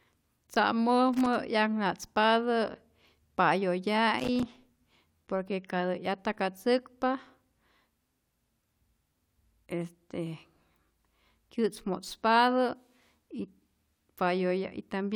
Tza'mojmä 'yakna'tzpatä pa'yoya'i, por que katä 'yatakatzäkpa este kyä'tz mo'tzpatä pa'yoya' y tambien